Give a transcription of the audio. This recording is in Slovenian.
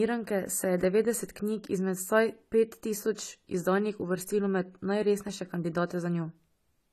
nominiranke, se je devetdeset knjig izmed vsaj pet tisoč izdanih uvrstilo med najresnejše kandidate zanjo.